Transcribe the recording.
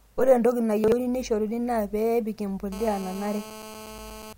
ore entoki nayieuni nishoruno naa pee ipik embuliya nanare